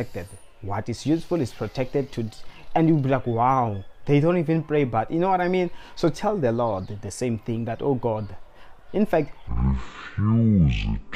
What is useful is protected to and you'll be like, wow, they don't even pray but You know what I mean? So tell the Lord the same thing that, oh God, in fact, refuse to